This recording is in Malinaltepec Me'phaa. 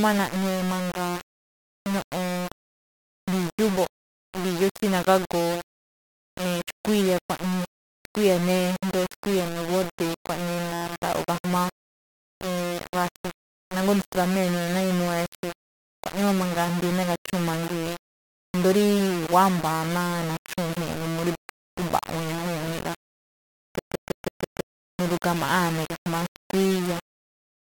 Xkuaꞌnii máꞌ naꞌne ño̱ꞌo̱n, mbi̱yú mbo̱ꞌ, mbi̱yú tsí na̱gágo̱ xkuíya̱ xkuaꞌnii nejndoo xkuíya̱, nagódee̱ xkuaꞌnii nanda̱wo̱o̱ ga̱jma̱á, ra̱xa̱ nagóó rustra̱me̱e̱ na inuu exe̱. Xkuaꞌnii mangaa jndi ná gachúu̱n mangii̱n. Ído̱ rí i̱wa̱á mba̱a̱ ná nachúún i̱ji̱i̱n, n uu rí xu̱kú mba̱ꞌu̱u̱n ñajúu̱n ikhii̱n rá. nuruamaꞌáan ne̱ ga̱jma̱á xkuíya̱.